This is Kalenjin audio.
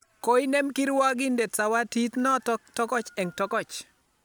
Koinem kirwagindet zawadit notok tokch eng' tokoch